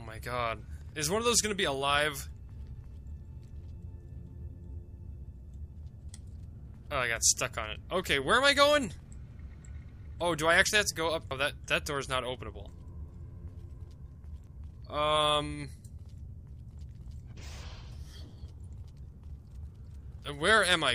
my god. Is one of those gonna be alive? Oh, I got stuck on it. Okay, where am I going? Oh, do I actually have to go up? Oh, that, that is not openable. Um... where am I